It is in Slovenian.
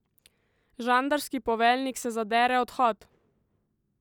Žandarski poveljnik se zadere Odhod!